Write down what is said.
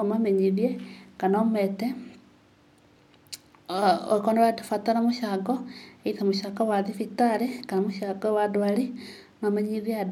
ũmamenyithie kana ũmete, okorwo nĩũrabatara mũcango, either mũcango wa thibitarĩ, kana mũcango wa ndwari, no ũmenyithie andũ